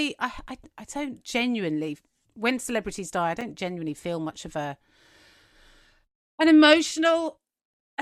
I, I, I don't genuinely, when celebrities die, I don't genuinely feel much of a an emotional